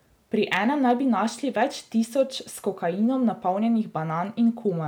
Pri enem naj bi našli več tisoč s kokainom napolnjenih banan in kumar.